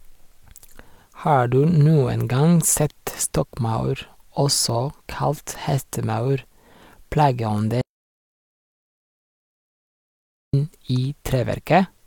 Har du noen gang sett stokkmaur, også kalt hestemaur, plageånden inn i treverket?